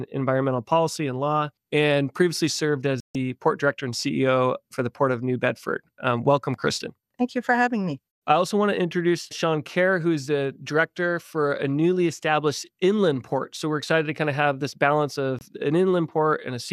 environmental policy and law and previously served as the port director and CEO for the Port of New Bedford. Um, welcome, Kristin. Thank you for having me. I also want to introduce Shaun Kjar, who's the director for a newly established inland port. So we're excited to kind of have this balance of an inland port and a